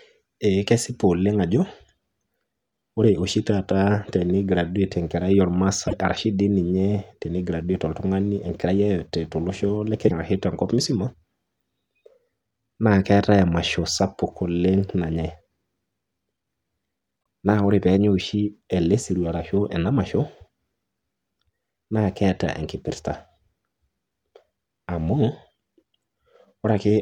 Eeh kesipa oleng' ajo ore oshi tataa teneigraduet enkerai olmasai arashu dii ninye teneigraduet oltung'ani enkerai yeyote tolosho le Kenya arashu tenkop musima naakeatai emasho sapuk oleng' nanyai. Naaore peenyai oshi ele sirua arashu ena masho naakeata enkipirta amu ore ake